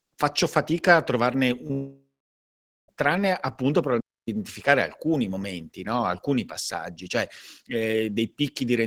faccio fatica a trovarne una tranne appunto probabilmente identificare alcuni momenti, no? alcuni passaggi, cioè eh, dei picchi di